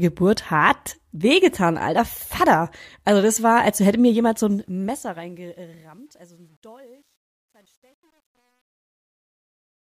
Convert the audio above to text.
Geburt hat wehgetan, alter Vater. Also das war, als hätte mir jemand so ein Messer reingerammt, also ein Dolch. Es war ein stechender Schmerz und es hat wehgetan